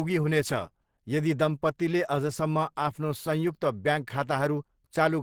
हुनेछ यदि दम्पतीले अझसम्म आफ्नो संयुक्त ब्याङ्क खाताहरू चालु